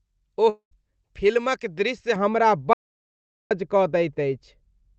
ओह! फिल्मक दृश्य हमरा असहज कऽ दैत अछि।